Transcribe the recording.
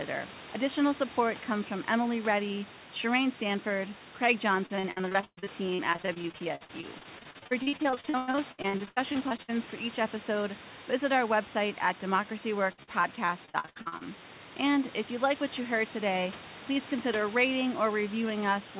editor. Additional support comes from Emily Reddy, Shireen Stanford, Craig Johnson, and the rest of the team at WPSU. For detailed show notes and discussion questions for each episode, visit our website at democracyworkspodcast.com. And if you like what you heard today, please consider rating or reviewing us